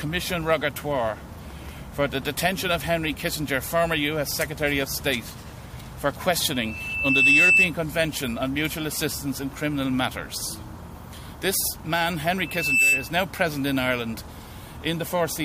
commission rogatoire for the detention of Henry Kissinger, former US Secretary of State, for questioning under the European Convention on Mutual Assistance in Criminal Matters. This man, Henry Kissinger, is now present in Ireland in the Four